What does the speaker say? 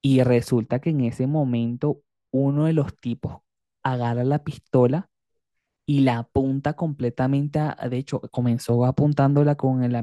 y resulta que en ese momento uno de los tipos agarra la pistola y la apunta completamente a, de hecho, comenzó apuntándola con el